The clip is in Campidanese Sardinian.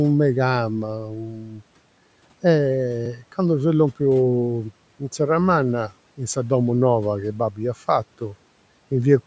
meigama, e candu fia lompiu in Serramanna, in sa domu noba chi babbu iat fatu, in via